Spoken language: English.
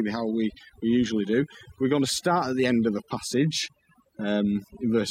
how we, we usually do. We're going to start at the end of a passage um, in verses